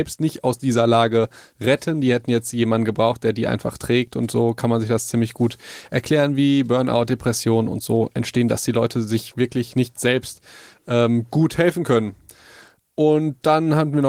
selbst nicht aus dieser Lage retten. Die hätten jetzt jemanden gebraucht, der die einfach trägt. Und so kann man sich das ziemlich gut erklären, wie Burnout, Depression und so entstehen, dass die Leute sich wirklich nicht selbst ähm, gut helfen können. Und dann haben wir noch